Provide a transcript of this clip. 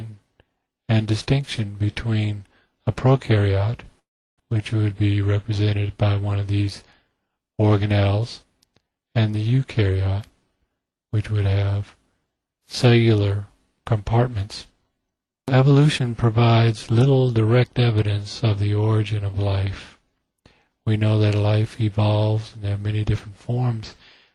and distinction between a prokaryote which would be represented by one of these organelles, and the eukaryote, which would have cellular compartments. Evolution provides little direct evidence of the origin of life. We know that life evolves and there are many different forms,